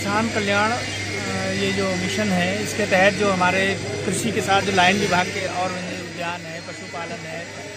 किसान कल्याण ये जो मिशन है इसके तहत जो हमारे कृषि के साथ जो लाइन विभाग के और उद्यान है पशुपालन है